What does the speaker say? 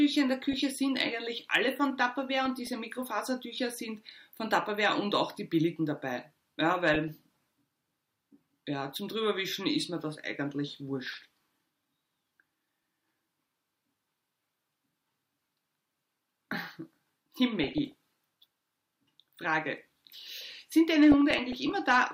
in der Küche sind eigentlich alle von Tupperware und diese Mikrofasertücher sind von Tupperware und auch die billigen dabei. Ja, weil ja, zum drüberwischen ist mir das eigentlich wurscht. Maggie. Frage. Sind deine Hunde eigentlich immer da,